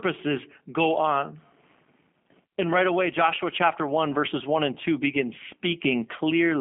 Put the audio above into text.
purposes go on. And right away, Joshua chapter 1, verses 1 and 2 begin speaking clearly